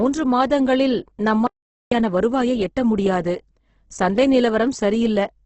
மூன்று மாதங்களில் நம்மால் தேவையான வருவாயை எட்ட முடியாது. சந்தை நிலவரம் சரியில்ல.